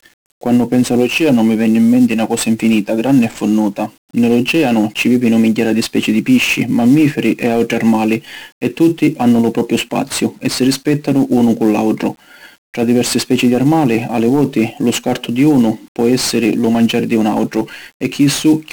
Quannu pensu a l’oceanu mi veni in menti na cosa infinita, granni e funnuta. Ni l’oceanu ci vivinu migghiara di speci di pisci, mammiferi e autri armali e tutti hannu lu propiu spaziu e si rispettanu unu cu l’autru. Tra diversi speci di armali, a li voti, lu scartu di unu pò essiri lu manciari di un autru e chissu